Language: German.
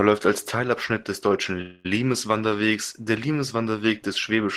verläuft als Teilabschnitt des Deutschen Limes-Wanderwegs der Limes-Wanderweg des Schwäbischen